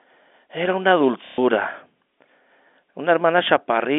era una dulzura. Una hermana chaparrita,